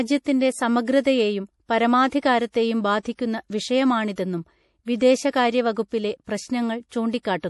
രാജ്യത്തിൻറെ സമഗ്രതയെയും പരമാധികാരത്തെയും ബാധിക്കുന്ന വിഷയമാണിതെന്നും വിദേശകാര്യ വകുപ്പിലെ പ്രശ്നങ്ങൾ ചൂണ്ടിക്കാട്ടുന്നു